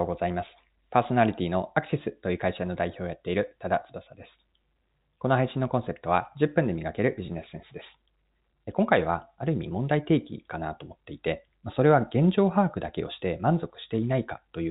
うございます。パーソナリティのアクシスという会社の代表をやっている多田翼です。この配信のコンセプトは10分で磨けるビジネスセンスです。今回はある意味問題提起かなと思っていて、それは現状把握だけをして満足していないかとい